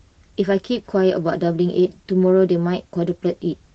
if I keep quiet about doubling IT tomorrow they might quadruple IT